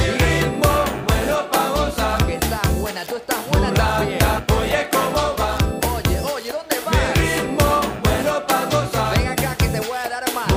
Mi ritmo, bueno pa' gozar. Que está buena, tú estás